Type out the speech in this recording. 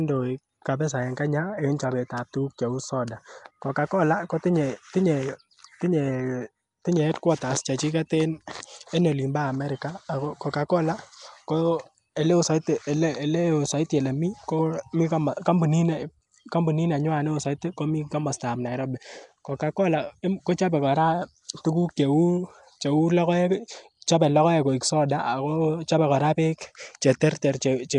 neindoi kabisa en Kenya en chobeet ab tuguk cheu Soda, Cocacola ko tinye headquarters chechiget en olimpo America ago Cocacola ko oleo soiti olemi kompuninwan ko olimpo Nairobi, Cocacola kochobe kora tuguk cheu logoek koik Soda ako chobe kora beek cheterter